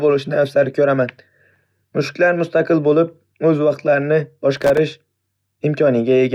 bo'lishni afzal ko'raman. Mushuklar mustaqil bo'lib, o'z vaqtlarini boshqarish imkoniga